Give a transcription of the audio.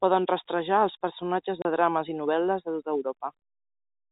poden rastrejar als personatges de drames i novel·les de tota Europa.